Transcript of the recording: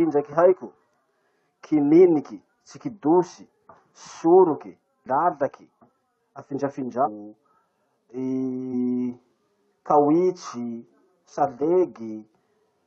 tsinjaky haiko: kininiky, tsikidosy, soroky, kilalaky, afindrafindrao, kaoitry, salegy,